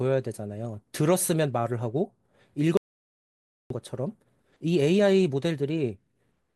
보여야 되잖아요. 들었으면 말을 하고, 읽었으면 것처럼, 이 AI 모델들이